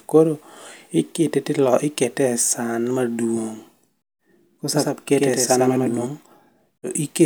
Kaeto ikete e san maduong' kosekete esan maduong'